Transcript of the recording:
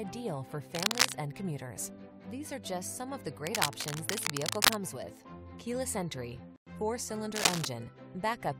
ideal for families and commuters. These are just some of the great options this vehicle comes with. Keyless entry, four-cylinder engine, backup